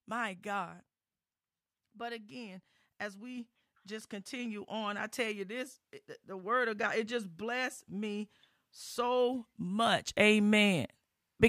My God. But again, as we just continue on, I tell you this the word of God, it just blessed me so much. Amen.